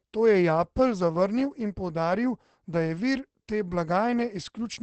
To je Japelj zavrnil in poudaril, da je vir te blagajne izključno